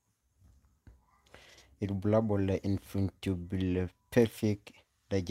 Ibulabul le infundibulopelvic